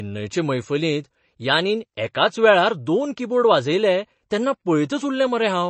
चेन्नयचे मैफलींत यान्नीन एकाच वेळार दोन कीबोर्ड वाजयले तेन्ना पळयतच उल्लें मरे हांव!